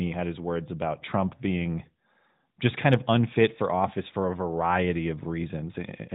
he had his words about Trump being just kind of unfit for office for a variety of reasons. And